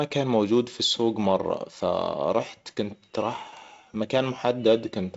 كان موجود في السوق مره فرحت كنت راح مكان محدد كنت